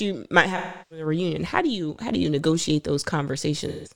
she might have reunion. How do you how do you negotiate those conversations?